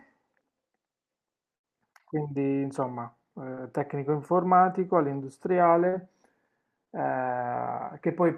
Quindi, insomma, eh, tecnico informatico all'industriale, eh, che poi